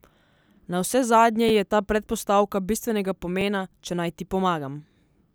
Navsezadnje je ta predpostavka bistvenega pomena, če naj ti pomagam.